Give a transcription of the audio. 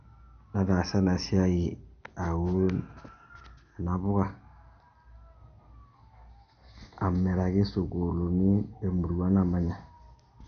Nataasa enasiai aun kuna puka, amiraki sukuulini emerua namanya.